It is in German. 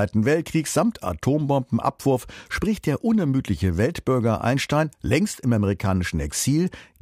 Zweiten Weltkriegs samt Atombombenabwurf spricht der unermüdliche Weltbürger Einstein längst im amerikanischen Exil